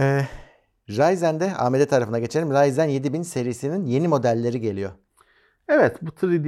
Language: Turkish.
Ee, Ryzen'de AMD tarafına geçelim. Ryzen 7000 serisinin yeni modelleri geliyor. Evet bu 3D